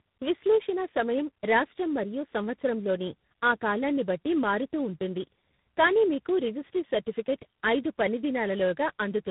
విశ్లేషణా సమయం రాష్ట్రం మరియు సంవత్సరంలోని ఆ కాలాన్ని బట్టి మారుతూ ఉంటుంది, కానీ మీకు రిజిస్ట్రీ సర్టిఫికేట్ ఐదు పని దినాలలోగా అందుతుంది.